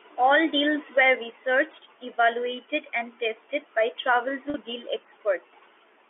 All deals were researched, evaluated and tested by Travelzoo Deal Experts.